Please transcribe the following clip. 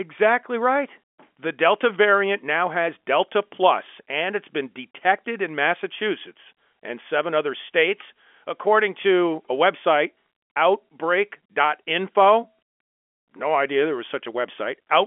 Exactly right. The Delta variant now has Delta Plus, and it's been detected in Massachusetts and seven other states, according to a website, outbreak.info. No idea there was such a website.